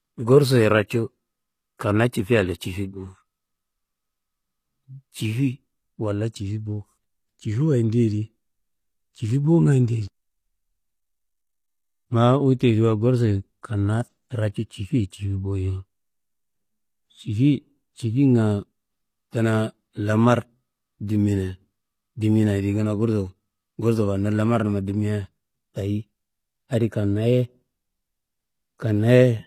Gursuyi racu kanna cifi walla cifi bo, cifi walla cifi bo? Cifiwa ye ndedi cifi bo nga- ye ndedi? Maa wutiyediwa gursuyi racu kanna cifi ye, cifi bo- ye. Cifinga kanaa lamar dimina, diminayedi. Kanaa gursu fandumu lamarnuma dimme, ayi adi kannaye